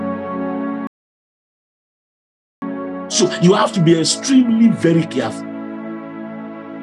So you have to be extremely very careful